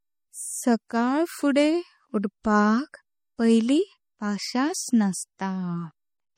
सकालफुडे उठपाक पैली पाशास नस्था